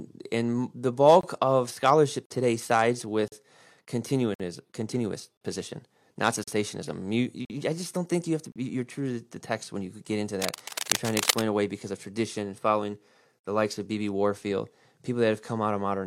and the bulk of scholarship today sides with continuous continuous position, not cessationism. You, you, I just don't think you have to be you're true to the text when you get into that. You're trying to explain away because of tradition and following the likes of B.B. Warfield, people that have come out of modernism.